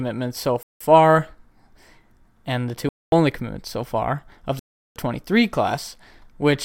commitments so far and the two only commitments so far of the 23 class which,